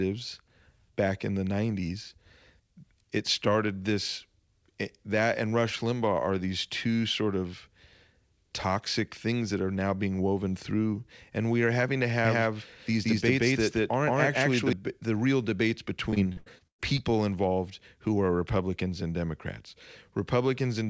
back in the 90s. It started this that and Rush Limbaugh are these two sort of toxic things that are now being woven through and we are having to have these debates that aren't actually the the real debates between the people involved who are Republicans and Democrats. Republicans and